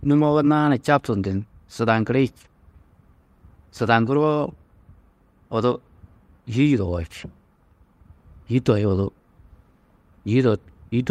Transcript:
numogo naani čabtudundu ni sudaŋgiri či. Sudaŋguroo odu yî yudoi či, yî to hi odu, yî yudoo, yî to